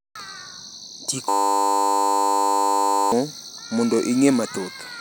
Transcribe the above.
Ti mondo ing’e mathoth.